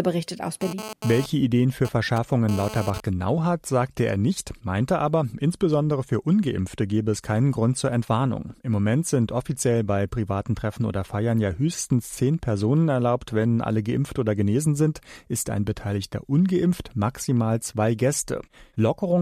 berichtet aus Berlin. Welche Ideen für Verschärfungen Lauterbach genau hat, sagte er nicht, meinte aber, insbesondere für Ungeimpfte gebe es keinen Grund zur Entwarnung. Im Moment sind offiziell bei privaten Treffen oder Feiern ja höchstens zehn Personen erlaubt. Wenn alle geimpft oder genesen sind, ist ein Beteiligter ungeimpft, maximal zwei Gäste. Lockerungen